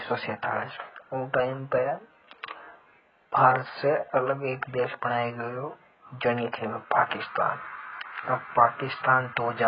सौ सैंतालिस में उन टाइम पे भारत से अलग एक देश बनाये गयो। जानिए ख़ेवे पाकिस्तान अब पाकिस्तान दो